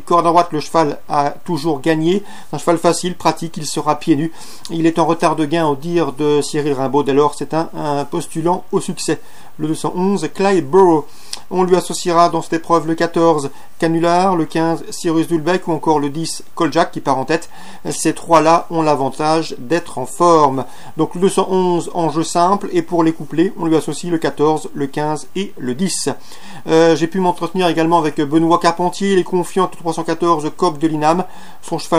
corde à droite, le cheval a toujours gagné. Un cheval facile, pratique, il sera pieds nus. Il est en retard de gain au dire de Cyril Rimbaud, dès lors c'est un, postulant au succès. Le 211 Clybro. On lui associera dans cette épreuve le 14 Canular, le 15 Cyrus Dulbeck ou encore le 10 Coljack qui part en tête. Ces trois-là ont l'avantage d'être en forme. Donc le 211 en jeu simple et pour les couplets, on lui associe le 14, le 15 et le 10. Euh, j'ai pu m'entretenir également avec Benoît Carpentier, il est confiant 314 COP de l'INAM. Son cheval